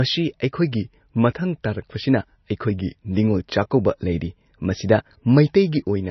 ꯃꯁꯤ ꯑꯩꯈꯣꯏꯒꯤ ꯃꯊꯪ ꯇꯥꯔꯛꯄꯁꯤꯅ ꯑꯩꯈꯣꯏꯒꯤ ꯅꯤꯉꯣꯜ ꯆꯥꯛꯀꯧꯕ ꯂꯩꯔꯤ꯫ ꯃꯁꯤꯗ ꯃꯩꯇꯩꯒꯤ ꯑꯣꯏꯅ